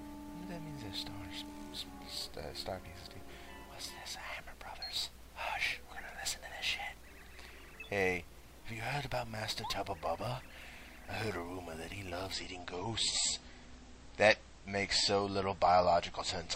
That means there's star, uh, star pieces too. What's this? Hammer Brothers. Hush, we're gonna listen to this shit. Hey, have you heard about Master Tubba Blubba? I heard a rumor that he loves eating ghosts. That makes so little biological sense,